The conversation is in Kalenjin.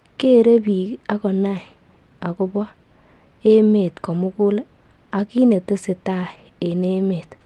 kere biik ak konai agobo emeet komuguul iih ak kiit netesetai en emeet,